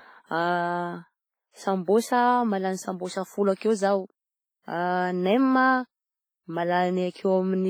sambôsa, mahalany sambôsa folo akeo zaho, nem, mahalany akeo amin'ny